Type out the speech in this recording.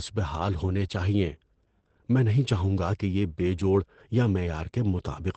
حسب حال ہونے چاہئیں۔ میں نہیں چاہوں گا کہ یہ بے جوڑ یا معیار کے مطابق